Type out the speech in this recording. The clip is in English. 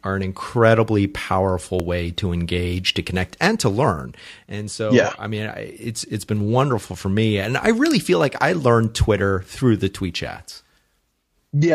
are an incredibly powerful way to engage, to connect, and to learn. And so, yeah. I mean, it's it's been wonderful for me, and I really feel like I learned Twitter through the tweet chats. Yeah,